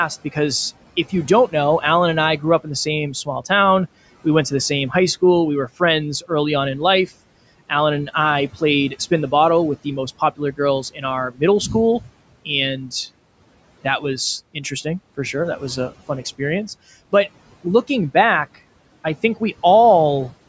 because if you don't know, Alan and I grew up in the same small town. We went to the same high school. We were friends early on in life. Alan and I played Spin the Bottle with the most popular girls in our middle school. And that was interesting for sure. That was a fun experience. But looking back, I think we all